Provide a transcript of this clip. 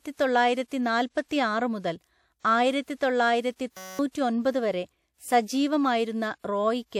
ആയിരത്തിതൊള്ളായിരത്തിനാല്പത്തിയാറു മുതൽ ആയിരത്തിതൊള്ളായിരത്തിതൊണ്ണൂറ്റൊമ്പത്‌ വരെ സജീവമായിരുന്ന റോയിക്ക്